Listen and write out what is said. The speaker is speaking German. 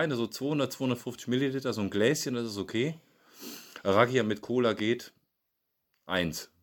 so 200, 250 Milliliter, so ein Gläschen, das ist okay. Rakia mit Cola geht eins.